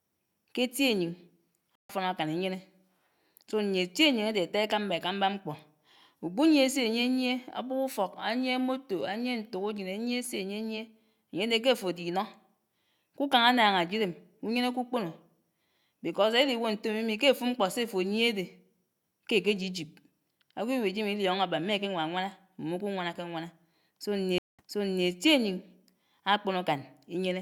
"k'éti áyiñ, áfón ákán ínyéné", so ñyié éti áyiñ ádé átáá ékámbá ékámbá mkpó. Ukpuyié séyiéyié, ábub ufók, áyié moto, áyié ntòkájén, áyié séyiéyié, áyédé k'áfo ád'ínó, kukáñ ánááñ ájidém uyénéké ukpònò bikos ériwó ntomímí k'áfud mkpó sé áfoyié ádé ké ákéjijib, agwo íwíjém ílíóñó ábá mé áké nwánwáná muk'uwánákénwáná. So ñyié éti áyiñ ákpon ákán íyéné